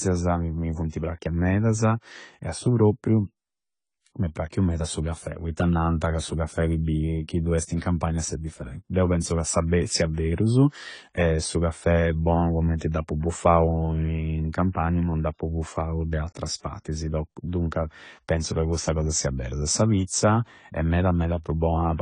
mi funti pracchia medasa, e a su propriu m'è pracchiu meda su caffè poitta nanta ca su caffè chi du esti in Campania sia differenti. Deu penzu ca sia berusu, e su caffè bou commenti d'appu buffau in Campania non d'appu buffau de attras pattisi. Dopusu, duncasa peszu ca cussa cosa sia berasa. Sa pizza è meda meda pru bona